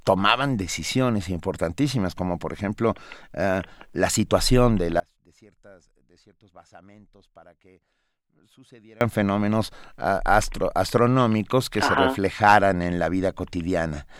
tomaban decisiones importantísimas, como por ejemplo eh, la situación de, las, fenómenos ah, astronómicos que se reflejaran en la vida cotidiana.